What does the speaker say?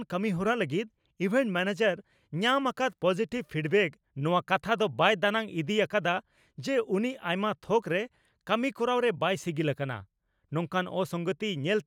ᱠᱟᱹᱢᱤᱦᱚᱨᱟ ᱞᱟᱹᱜᱤᱫ ᱤᱵᱷᱮᱱᱴ ᱢᱚᱱᱮᱡᱟᱨᱮ ᱧᱟᱢ ᱟᱠᱟᱫ ᱯᱚᱡᱤᱴᱤᱵᱷ ᱯᱷᱤᱰᱵᱮᱠ ᱱᱚᱣᱟ ᱠᱟᱛᱷᱟ ᱫᱚ ᱵᱟᱭ ᱫᱟᱱᱟᱝ ᱤᱫᱤ ᱟᱠᱟᱫᱟ ᱡᱮ, ᱩᱱᱤ ᱟᱭᱢᱟ ᱛᱷᱚᱠ ᱨᱮ ᱠᱟᱹᱢᱤ ᱠᱚᱨᱟᱣ ᱨᱮ ᱵᱟᱭ ᱥᱤᱜᱤᱞ ᱟᱠᱟᱱᱟ ᱾ ᱱᱚᱝᱠᱟᱱ ᱚᱥᱚᱝᱜᱚᱛᱤ ᱧᱮᱞ